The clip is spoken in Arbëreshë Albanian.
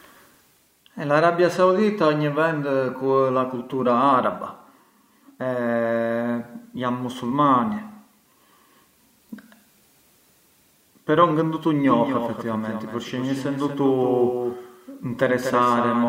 eh l’Arabia Saudita ë një vend te ku ë la cultura araba e jan musulmani però ngë ndutu njoh effettivamenti përçë ngë se ndutu nteresarem